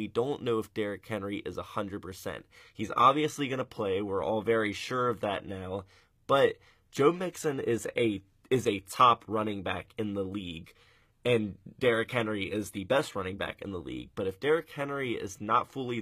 we don't know if Derrick Henry is 100%. He's obviously going to play. We're all very sure of that now. But Joe Mixon is a is a top running back in the league, and Derrick Henry is the best running back in the league. But if Derrick Henry is not fully